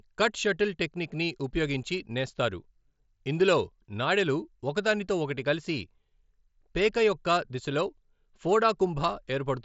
'Cut shuttle టెక్నిక్'ని ఉపయోగించి నేస్తారు, ఇందులో నాడెలు ఒకదానితో ఒకటి కలిసి పేక యొక్క దిశలో ఫోడా కుంభా ఏర్పడుతుంది.